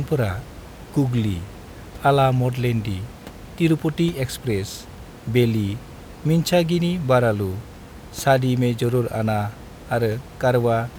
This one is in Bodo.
सावथुनफोरा गुगली, आला मोडलैंडी, तिरुपति एक्सप्रेस, बेली, मिंचगी नी बारालु, शादी में जरूर आना, आरो कारवां,